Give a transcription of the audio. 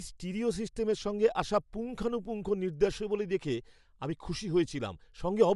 stereo সিস্টেমের সঙ্গে আসা পুঙ্খানুপুঙ্খ নির্দেশাবলী দেখে আমি খুশি হয়েছিলাম সঙ্গে